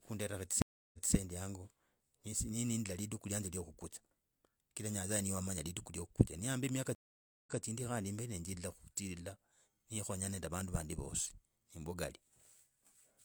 kunderra zisendi hango ne nindla tidiku iyanje iyo kukutsa, kesa kukutsa, kira nyasaye niye wamanya lidiku iyo kukuza. Ne yamba miaka chindi khandi mbe nenzilila khutulila, nekhonyana nende vandu vandi vosi nembugali.